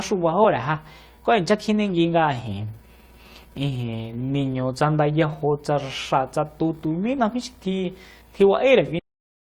jaxu bajore ja ku ja inchya kjinengui ijin tsa ndayajo tsa raxáa tsa tu tumí najmí xi tjin tji ba'ére kui